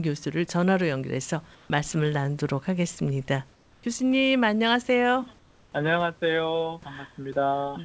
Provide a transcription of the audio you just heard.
교수를 전화로 연결해서 말씀을 나누도록 하겠습니다. 교수님 안녕하세요. 안녕하세요. 반갑습니다.